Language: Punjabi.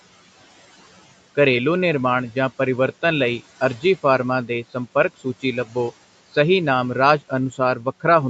ਘਰੇਲੂ ਨਿਰਮਾਣ ਜਾਂ ਪਰਿਵਰਤਨ ਲਈ ਅਰਜ਼ੀ ਫਾਰਮਾਂ ਦੇ ਸੰਪਰਕ ਸੂਚੀ ਲੱਭੋ, ਸਹੀ ਨਾਮ ਰਾਜ ਅਨੁਸਾਰ ਵੱਖਰਾ